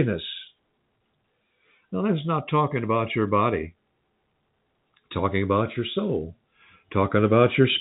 filthiness. Now, that's not talking about your body, talking about your soul, talking about your